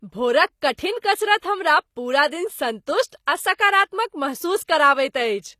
भोरक कठिन कसरत हमरा पूरा दिन संतुष्ट आ सकारात्मक महसूस कराबैत अछि।